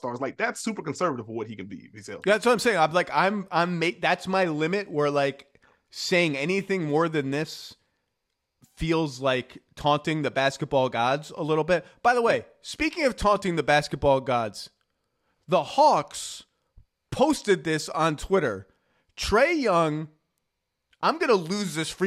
Like that's super conservative for what he can be himself. That's what I'm saying. I'm like, I'm I'm that's my limit where like saying anything more than this feels like taunting the basketball gods a little bit. By the way, speaking of taunting the basketball gods, the Hawks posted this on Twitter. Trae Young, I'm going to lose this